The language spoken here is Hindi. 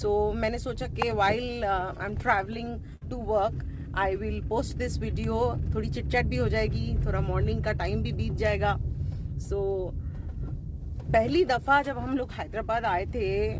So मैंने thought कि while uh, I'm traveling to work, I will post this video थोड़ी चिटचैट भी हो जाएगी थोड़ा मॉर्निंग का टाइम भी बीत जाएगा सो so, पहली दफ़ा जब हम लोग हैदराबाद आए थे